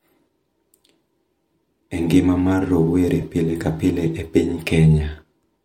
E ngima mar rowere pile ka pile e piny Kenya